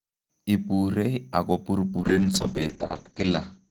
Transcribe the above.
Iburee ak koburburen sobeet ab kila